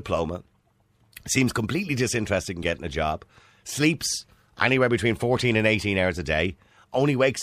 diploma, seems completely disinterested in getting a job, sleeps anywhere between 14 and 18 hours a day, only wakes